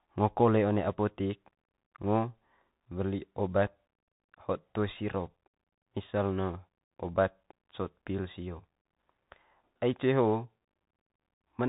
ngo kole one apotik ngo weli obat hot toe sirop, misal ne obat sot pil sio ai ce ho